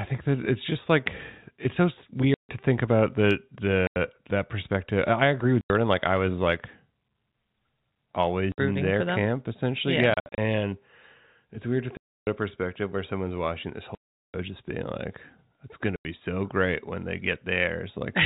think that it's just like it's so weird to think about the the that perspective i agree with jordan like i was like always in their camp essentially yeah. yeah and it's weird to think a perspective where someone's watching this whole just being like it's gonna be so great when they get theirs, like